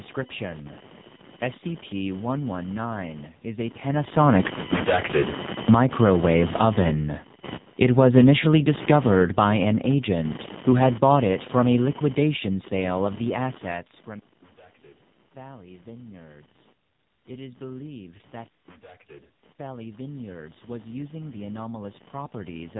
Description SCP 119 is a Panasonic redacted microwave oven. It was initially discovered by an agent who had bought it from a liquidation sale of the assets from redacted Valley Vineyards. It is believed that redacted Valley Vineyards was using the anomalous properties